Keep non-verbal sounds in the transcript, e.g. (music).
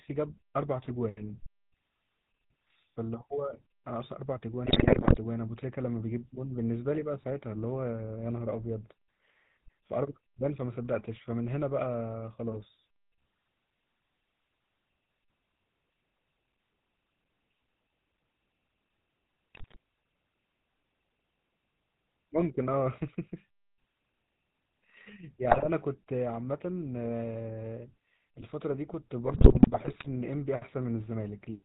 جاب اربع تجوان فاللي هو انا اصلا اربع تجوان يعني اربع تجوان ابو تريكه لما بيجيب جون بالنسبه لي بقى ساعتها اللي هو يا نهار ابيض فاربع تجوان فما صدقتش فمن هنا بقى خلاص ممكن اه (laughs) يعني انا كنت عامه آه، الفتره دي كنت برضو بحس ان انبي احسن من الزمالك